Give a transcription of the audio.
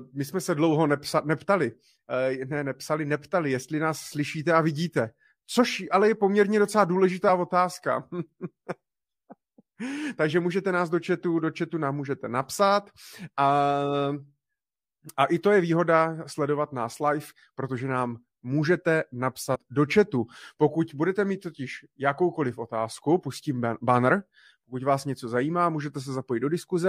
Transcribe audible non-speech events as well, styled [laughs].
my jsme se dlouho nepsa, neptali, uh, ne, nepsali, neptali, jestli nás slyšíte a vidíte. Což ale je poměrně docela důležitá otázka. [laughs] Takže můžete nás do chatu, do chatu nám můžete napsat a, a i to je výhoda sledovat nás live, protože nám můžete napsat do chatu. Pokud budete mít totiž jakoukoliv otázku, pustím banner, pokud vás něco zajímá, můžete se zapojit do diskuze,